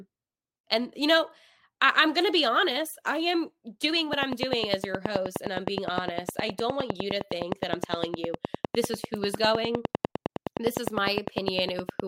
And, you know, I, am going to be honest. I am doing what I'm doing as your host, and I'm being honest. I don't want you to think that I'm telling you this is who is going. This is my opinion of who